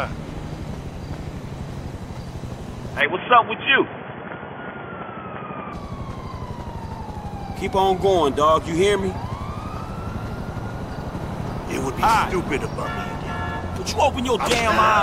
Hey, what's up with you? Keep on going, dog. You hear me? It would be ah. stupid about me again. Would you open your damn